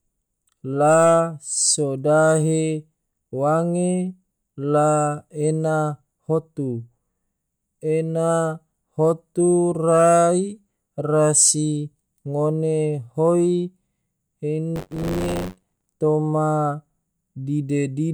la sodahe wange la ena hotu, ena hotu rai rasi ngone hoi ine toma dide-dide